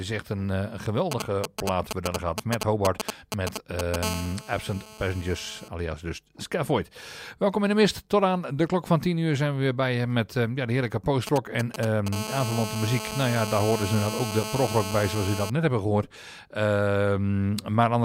is echt een, geweldige plaat. We daar gehad met Hobart. Met ehm, Absent Passengers, alias dus Scavoid. Welkom in de mist. Tot aan de klok van 10 uur zijn we weer bij met ehm, ja, de heerlijke postrock en ehm, aanverwante muziek. Nou ja, daar hoorden ze inderdaad ook de progrock bij, zoals we dat net hebben gehoord. maar aan de andere